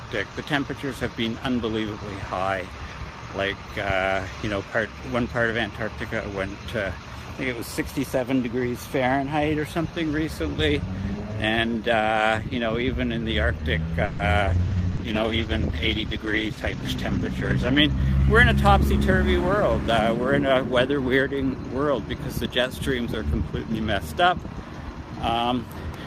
Arctic, the temperatures have been unbelievably high. Like, uh, you know, part one part of Antarctica went to, I think it was 67 degrees Fahrenheit or something recently. And, uh, you know, even in the Arctic, uh, you know, even 80 degrees type temperatures. I mean, we're in a topsy-turvy world. Uh, we're in a weather weirding world because the jet streams are completely messed up. Um,